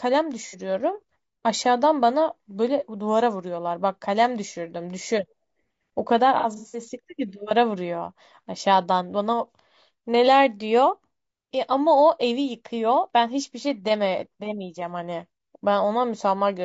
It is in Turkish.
kalem düşürüyorum. Aşağıdan bana böyle duvara vuruyorlar. Bak kalem düşürdüm. Düşün. O kadar az bir ses çıktı ki duvara vuruyor aşağıdan. Bana neler diyor? E, ama o evi yıkıyor. Ben hiçbir şey deme demeyeceğim hani. Ben ona müsamaha